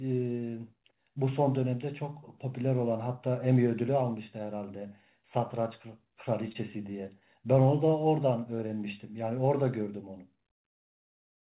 e, bu son dönemde çok popüler olan hatta Emmy ödülü almıştı herhalde. Satranç Kra- Kraliçesi diye. Ben onu da oradan öğrenmiştim. Yani orada gördüm onu.